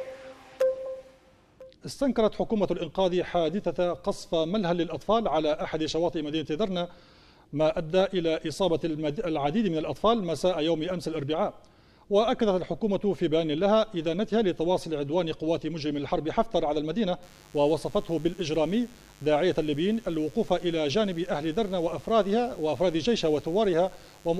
استنكرت حكومة الإنقاذ حادثة قصف ملهى للأطفال على أحد شواطئ مدينة درنة ما أدى إلى إصابة العديد من الأطفال مساء يوم أمس الأربعاء وأكدت الحكومة في بيان لها إدانتها لتواصل عدوان قوات مجرم الحرب حفتر على المدينة ووصفته بالإجرامي داعية الليبيين الوقوف إلى جانب أهل درنا وأفرادها وأفراد جيشها وثوارها